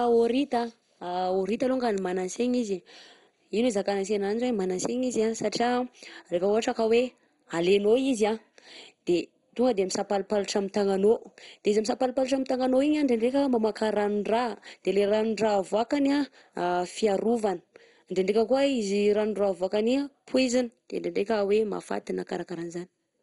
aorita an,a aorita alongany manantsegna izy, ino izakansena ananjy hoe manantsegna izy a? Satria rehefa ohatra ka hoe alenao izy an de tonga de misapalopalotra amin'ny tagnanao de izy misapalopalotra amin'ny tagnanao igny ndrendreka mamoaka ranon-draha de le ranon-draha avoàkany a fiarovana, ndrendreka koà izy ranon-draha avoakany igny a poizina de ndrendreka hoe mahafaty na karakaran'izany.